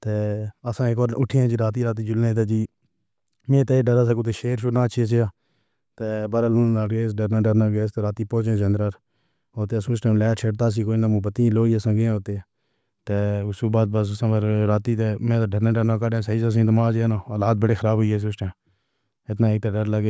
تے اَیسے اک بار اُٹھے جی راتی راتی جلنے تے جی میں تو ڈرا کُتے شیر اَچّے سے تے بَرل۔ ہُن لاتے سے ڈرنا ڈرنا۔ گیس راتی فوجیوں زندہ ہوتے۔ سوچتے لہر چھیڑتا سی کوئی نمُو بتی لوریا سنگے ہوتے تے اُس وقت باسم بھر راتی تے میں تو ڈرنا ڈرنا کے آدمی ہونا حالت بڑے خراب ہوئیا سوچا۔ اِتنا ڈر لگے